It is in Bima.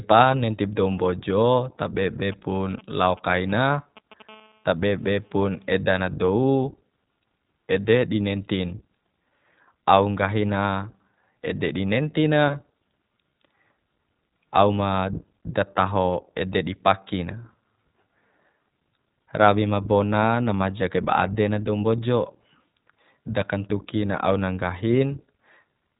pa nentib dou mbojo tabe be pun lao kaina tabe be pun eda na dou ede di nentin au nggahi na ede di nenti na au ma dataho ede di paki na rawi ma bona na maja kaiba ade na dou mbojo dakantuki na au na nggahin